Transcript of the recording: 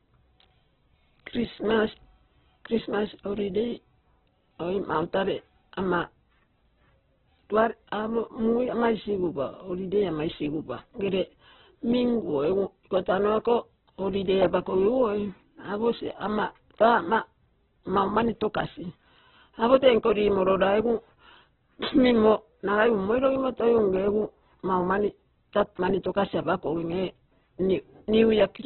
Christmas, christmas holiday oi mautarei ama tuare am a mui isigupa gere minguo egu ikotano ako holiday apakogiguoi aposi ama ta ama mau mani tokasi apo renko limorora egu mimmo nagai umm toi moirogimo unge egu ta manitokasi apkogim, new year